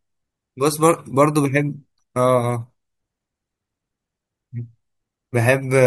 بس بر- برضه بحب اه اه بحب آه